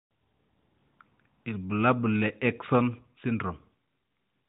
Ibulabul le Akesson syndrome.